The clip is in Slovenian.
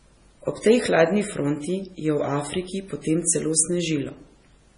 Ob tej hladni fronti je v Afriki potem celo snežilo.